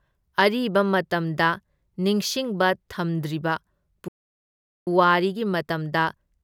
ꯑꯔꯤꯕ ꯃꯇꯝꯗ ꯅꯤꯡꯁꯤꯡꯕ ꯊꯝꯗ꯭ꯔꯤꯕ ꯄꯨꯋꯥꯔꯤꯒꯤ ꯃꯇꯝꯗ